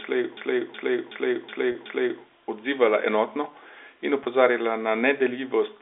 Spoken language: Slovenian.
doslej odzivala enotno in opozarjala na nedeljivost